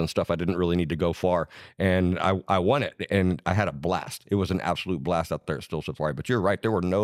and stuff. I didn't really need to go far, and I I won it, and I had a blast. It was an absolute blast out there at Steel Safari. But you're right. There were no